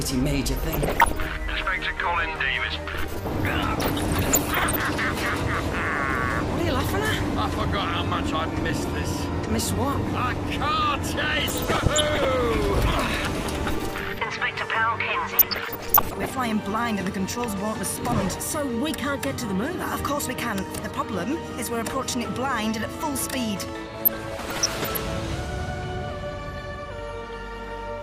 major thing. Inspector Colin Devis. I forgot how much I missed this. Miss what? A car chase! Inspector Pal Kenzy. We're flying blind and the controls won't respond, so we can't get to the moon. Of course we can. The problem is we're approaching it blind and at full speed.